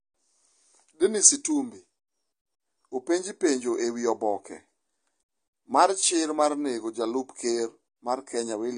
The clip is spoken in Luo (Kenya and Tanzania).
Dennis Itumbi: Openji penjo ewi oboke mar chir mar nego jalup ker mar Kenya William